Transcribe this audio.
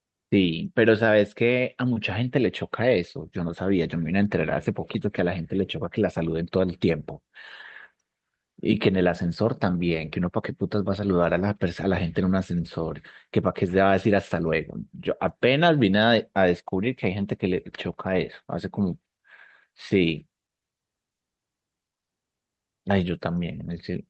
sí, pero sabes que a mucha gente le choca eso. Yo no sabía, yo me vine a enterar hace poquito que a la gente le choca que la saluden todo el tiempo y que en el ascensor también, que uno para qué putas va a saludar a la, pers- a la gente en un ascensor, que para qué se va a decir hasta luego. Yo apenas vine a, de- a descubrir que hay gente que le choca eso. Hace como, sí, ay, yo también, es decir,